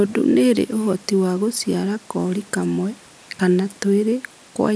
Ng'ondu nĩ ĩrĩ ũhoti wa gũciara kori kamwe kana twĩrĩ kwa